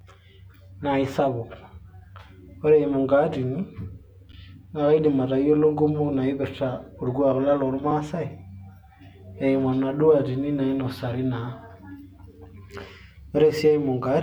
naa isapuk ore eimu inkaatini naa kaidim atayiolo inkumok naipirrta orkuak lang lormaasay eimu enaduo atini nainosari naa ore sii eimu inkaatini